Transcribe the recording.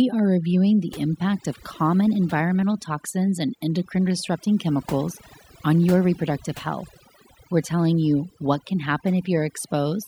are reviewing the impact of common environmental toxins and endocrine disrupting chemicals on your reproductive health. We're telling you what can happen if you're exposed,